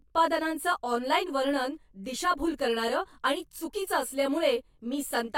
उत्पादनांचं ऑनलाइन वर्णन दिशाभूल करणारं आणि चुकीचं असल्यामुळे मी